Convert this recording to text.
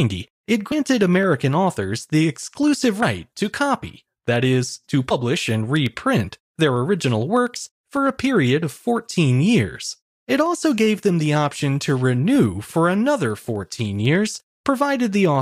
it granted American authors the exclusive right to copy, that is, to publish and reprint, their original works for a period of 14 years. It also gave them the option to renew for another 14 years provided the